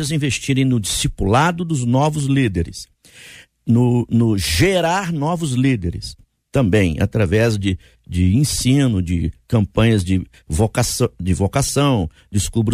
investirem no discipulado dos novos líderes. No, no, gerar novos líderes também através de, de ensino, de campanhas de vocação, de vocação, descubra